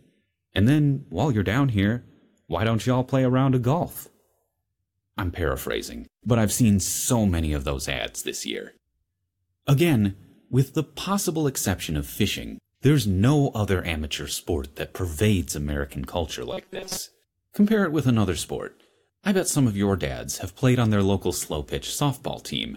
And then, while you're down here, why don't y'all play a round of golf? I'm paraphrasing, but I've seen so many of those ads this year. Again, with the possible exception of fishing, there's no other amateur sport that pervades American culture like this. Compare it with another sport. I bet some of your dads have played on their local slow pitch softball team.